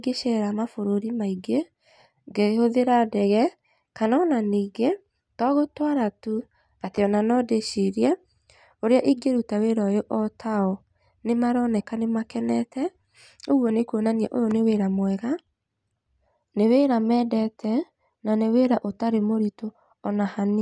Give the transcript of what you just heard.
ingĩcera mabũrũri maingĩ ngĩhũthĩra ndege, kana ona ningĩ to gũtwara tu, atĩ ona nondĩcirie ũrĩa ingĩruta wĩra ũyũ ota o. Nĩmaroneka nĩmakenete ũguo nĩ kuonania ũyũ nĩ wĩra mwega, nĩ wĩra mendete na nĩ wĩra ũtarĩ mũritũ ona hanini.